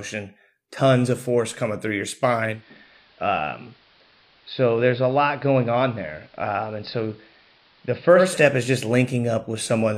motion, tons of force coming through your spine. Um, so there's a lot going on there, um, and so the first step is just linking up with someone